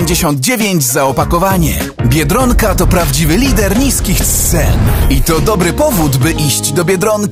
za opakowanie. Biedronka to prawdziwy lider niskich cen i to dobry powód, by iść do Biedronki.